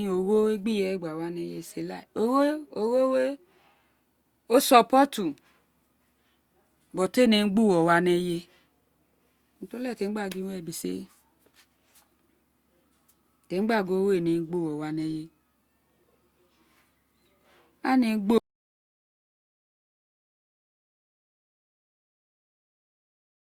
má gin were gin gin oghe we gbi ireye gba wa ni eyewe unintelligible ogho ogho we nemi gbi uwo wa ni eyewe urun to legle mi gbe gin wa wẽ tr emí gba gin ogho éè ne mí gbi uwo wa ní eyeme a nemi gbi